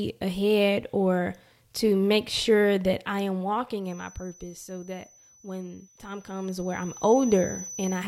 ahead or to make sure that I am walking in my purpose so that when time comes where I'm older and I